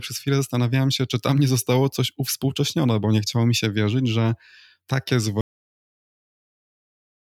przez chwilę zastanawiałem się, czy tam nie zostało coś uwspółcześnione, bo nie chciało mi się wierzyć, że takie zwroty